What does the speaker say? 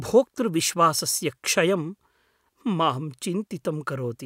उपभोक्तृविश्वासस्य क्षयं मां चिन्तितं करोति।